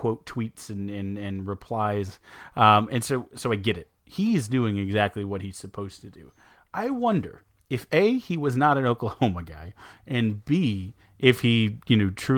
quote tweets and and, and replies. Um, and so so I get it. He's doing exactly what he's supposed to do. I wonder if a he was not an Oklahoma guy, and b if he you know